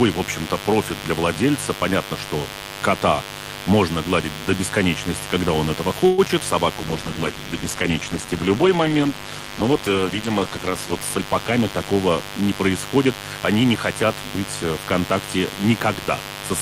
в общем-то, профит для владельца? Понятно, что кота можно гладить до бесконечности, когда он этого хочет, собаку можно гладить до бесконечности в любой момент. Но вот, э, видимо, как раз вот с альпаками такого не происходит. Они не хотят быть э, в контакте никогда со